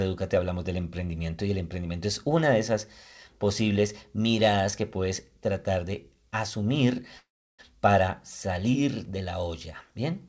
Reducate hablamos del emprendimiento y el emprendimiento es una de esas posibles miradas que puedes tratar de asumir para salir de la olla, ¿bien?